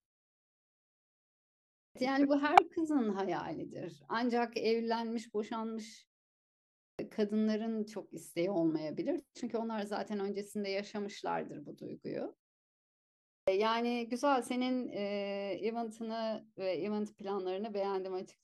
yani bu her kızın hayalidir. Ancak evlenmiş, boşanmış kadınların çok isteği olmayabilir. Çünkü onlar zaten öncesinde yaşamışlardır bu duyguyu. yani güzel senin e, eventini ve event planlarını beğendim